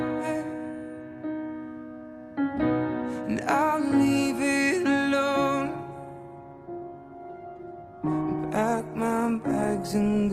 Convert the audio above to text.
way And I'll leave it alone Pack my bags and